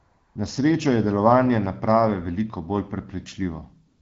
Na srečo je delovanje naprave veliko bolj prepričljivo.